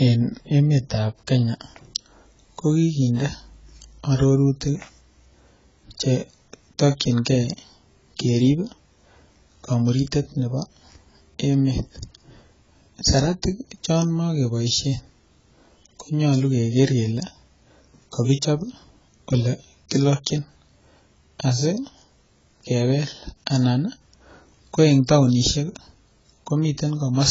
En emetab Kenya kokikinde arorutik chetokchingei kerip kamuritet nebo emet saratik chon makeboishe konyolu keker kele kakichop ole kilokchin asikebel anan ko en taonishek komiten komosta